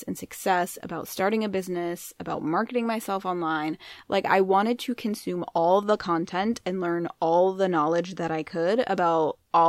and success, about starting a business, about marketing myself online. Like, I wanted to consume all the content and learn all the knowledge that I could about